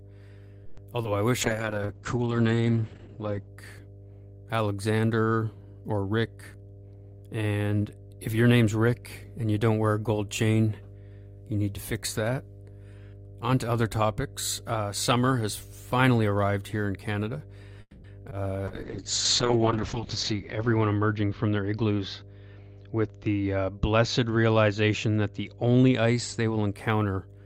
Although I wish I had a cooler name like Alexander or Rick. And if your name's Rick and you don't wear a gold chain, you need to fix that. On to other topics. Uh, summer has finally arrived here in Canada. Uh, it's so wonderful to see everyone emerging from their igloos with the uh, blessed realization that the only ice they will encounter